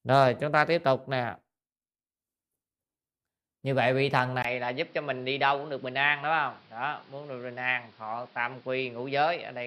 rồi chúng ta tiếp tục nè như vậy vị thần này là giúp cho mình đi đâu cũng được bình an đúng không đó muốn được bình an thọ tam quy ngũ giới ở đây